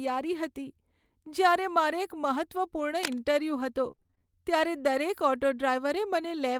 તૈયારી હતી જ્યારે મારે એક મહત્ત્વપૂર્ણ ઇન્ટરવ્યૂ હતો ત્યારે દરેક ઓટો ડ્રાઈવરે મને